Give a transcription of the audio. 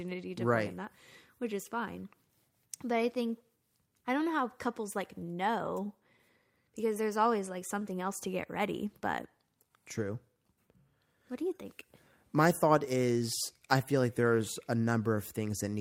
to right. plan that, which is fine. But I think, I don't know how couples like know because there's always like something else to get ready. But true. What do you think? My thought is I feel like there's a number of things that need